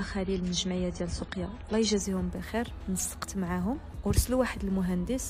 خليل من جمعية ديال سقيا الله يجازيهم بخير نسقت معاهم ورسلوا واحد المهندس